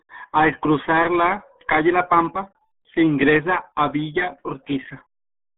Al cruzar la "calle La Pampa" se ingresa a Villa Urquiza.